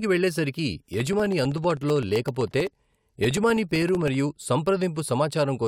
వెళ్ళేసరికి యజమాని అందుబాటులో లేకపోతే, యజమాని పేరు మరియు సంప్రదింపు సమాచారం